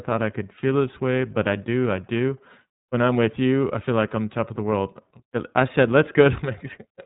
thought I could feel this way, but I do. I do. When I'm with you, I feel like I'm top of the world. I said, let's go to Mexico